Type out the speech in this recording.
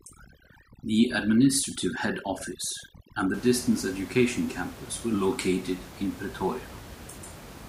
The administrative head office and the Distance Education Campus were located in Pretoria.